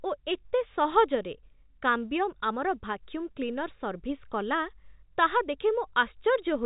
ଓ ଏତେ ସହଜରେ 'କାମ୍ବିୟମ୍' ଆମର ଭାକ୍ୟୁମ୍ କ୍ଲିନର୍ ସର୍ଭିସ୍ କଲା, ତାହା ଦେଖି ମୁଁ ଆଶ୍ଚର୍ଯ୍ୟ